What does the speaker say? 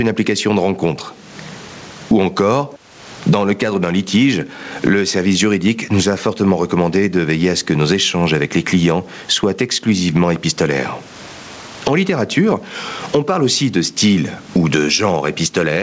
une application de rencontre. Ou encore, dans le cadre d'un litige, le service juridique nous a fortement recommandé de veiller à ce que nos échanges avec les clients soient exclusivement épistolaires. En littérature, on parle aussi de style ou de genre épistolaire